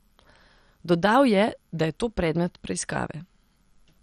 Dodal je, da je to predmet preiskave.